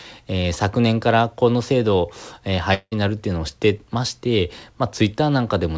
えー、昨年からこの制度、えー、廃になるっていうのを知ってまして、まあ、Twitter なんかでも